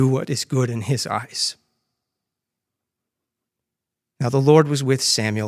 what is good in his eyes. Now the Lord was with Samuel